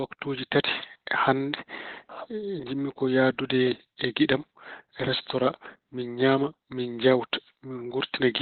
waktuuji tati hannde njiɗmi ko yahdude e giɗo am restora. Min ñaama. Minnjeewta. Min nguurtina